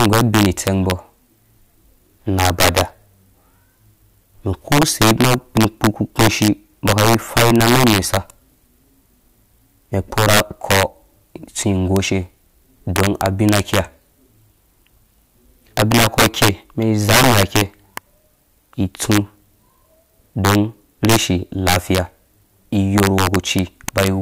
goi abin itseng mbɔ na abada kose bina ku kunshi ka fai na nong imesa kitorh akɔ tsu goshe don abina kiha abina kɔ kɛi mi zame ake itsũ on reshi lafiya iyor wɔkuci bai